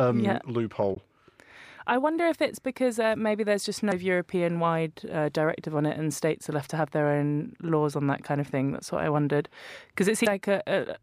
um, yeah. loophole. I wonder if it's because uh, maybe there's just of European wide uh, directive on it and states are left to have their own laws on that kind of thing. That's what I wondered. Because it like, a, uh, a, uh,